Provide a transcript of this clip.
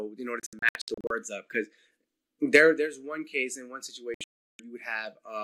in order to match the words up. Because there, there's one case in one situation where you would have